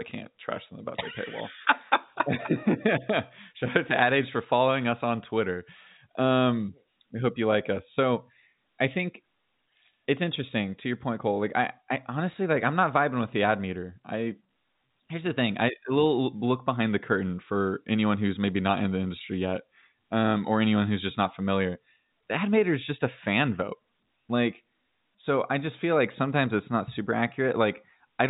I can't trash them about their paywall. Shout out to Ad Age for following us on Twitter. Um, we hope you like us. So I think it's interesting to your point, Cole. Like I, I honestly like I'm not vibing with the ad meter. I here's the thing. I a little look behind the curtain for anyone who's maybe not in the industry yet, um, or anyone who's just not familiar. The ad meter is just a fan vote. Like, so I just feel like sometimes it's not super accurate. Like, I